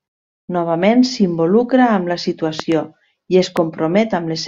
Novament s'involucra amb la situació i es compromet amb les